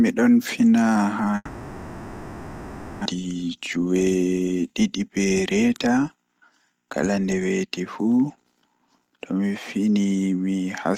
Midon fina haa jweedidi be reeta kala nde weeti fuu tomi fini mi